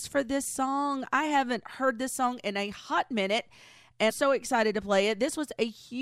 for this song. I haven't heard this song in a hot minute, and so excited to play it. This was a